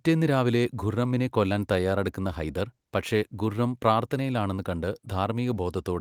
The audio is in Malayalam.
പിറ്റേന്ന് രാവിലെ ഖുർറമ്മിനെ കൊല്ലാൻ തയ്യാറെടുക്കുന്ന ഹൈദർ പക്ഷേ ഖുർറം പ്രാർത്ഥനയിലാണെന്നുകണ്ട് ധാർമികബോധത്തോടെ